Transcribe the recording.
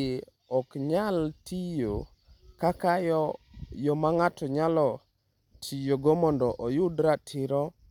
ok nyal tiyo kaka yo ma ng’ato nyalo tiyogo mondo oyud ratiro